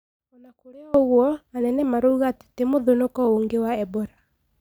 Ona kũrĩ ũguo, Anene marouga atĩ ti mũthũnũko ungĩ wa Ebora